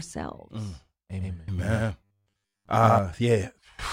ourselves. Mm. Amen. Amen. Uh, yeah.